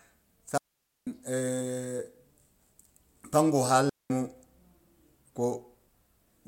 pang gu ha mu ko